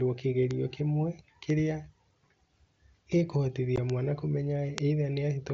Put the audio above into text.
kĩgerio kĩmwe, kĩrĩa gĩkũhotithia mwana kũmenya either nĩahĩtũka